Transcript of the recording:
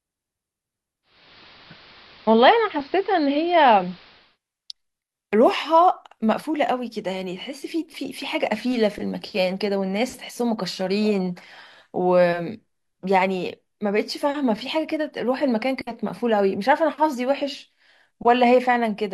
والله انا حسيتها ان هي روحها مقفوله قوي كده يعني تحس في في في حاجه قفيله في المكان كده والناس تحسهم مكشرين و يعني ما بقتش فاهمه في حاجه كده روح المكان كانت مقفوله قوي مش عارفه انا حظي وحش ولا هي فعلا كده